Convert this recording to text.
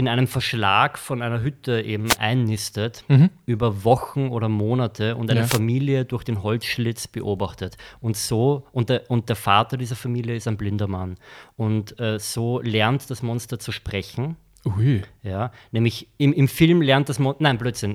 in einem Verschlag von einer Hütte eben einnistet, mhm. über Wochen oder Monate und eine ja. Familie durch den Holzschlitz beobachtet. Und so, und der, und der Vater dieser Familie ist ein blinder Mann. Und äh, so lernt das Monster zu sprechen. Ui. Ja, nämlich im, im Film lernt das Monster, nein, Blödsinn,